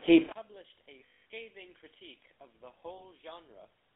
He published a scathing critique of the whole genre.